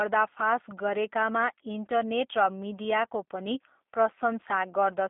पर्दाफास गरेकामा इन्टरनेट र मिडियाको पनि प्रशंसा गर्दछ।